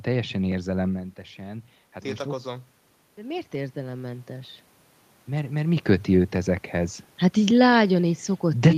teljesen érzelemmentesen. Hát Tiltakozom. De miért érzelemmentes? Mert, mert mi köti őt ezekhez? Hát így lágyon, így szokott De